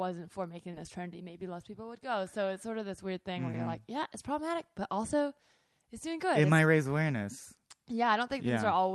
wasn't for making this trendy, maybe less people would go. So it's sort of this weird thing mm-hmm. where you're mm-hmm. like, yeah, it's problematic, but also, it's doing good. It it's, might raise awareness. Yeah, I don't think yeah. things are